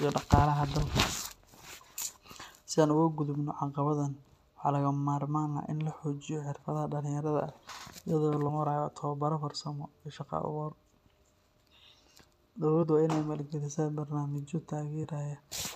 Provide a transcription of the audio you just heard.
iyo dhaqaalaha dalka. Si aan uga gudubno caqabaddan, waxaa lagama maarmaan ah in la xoojiyo xirfadaha dhalinyarada iyada oo loo marayo tababaro farsamo iyo shaqo-abuur. Dowladdu waa in ay maalgelisaa barnaamijyo taageeraya